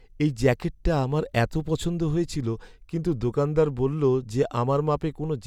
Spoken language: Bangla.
এই জ্যাকেটটা আমার এত পছন্দ হয়েছিল, কিন্তু দোকানদার বললো যে আমার মাপে কোনও